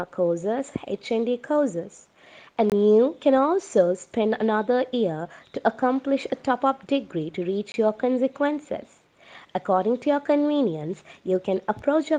courses, HND courses and you can also spend another year to accomplish a top-up degree to reach your consequences. According to your convenience, you can approach